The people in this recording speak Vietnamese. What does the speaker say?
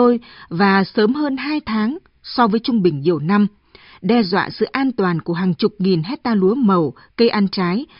đôi và sớm hơn 2 tháng so với trung bình nhiều năm, đe dọa sự an toàn của hàng chục nghìn hecta lúa màu, cây ăn trái